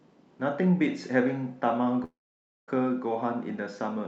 Nothing Beats having Tamago Kake Gohan in The Summer